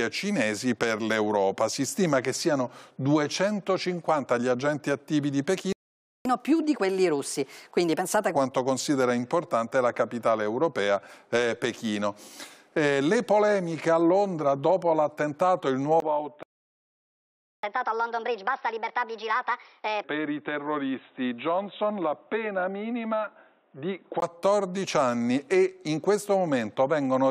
cinesi per l'Europa. Si stima che siano 250 gli agenti attivi di Pechino, più di quelli russi. Quindi pensate quanto considera importante la capitale europea eh, Pechino. Eh, le polemiche a Londra dopo l'attentato, il nuovo attentato a London Bridge, basta libertà vigilata eh, per i terroristi. Johnson, la pena minima di 14 anni e in questo momento vengono